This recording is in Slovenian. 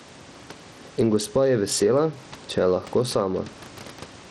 Gospa Tina je vesela, če je lahko sama.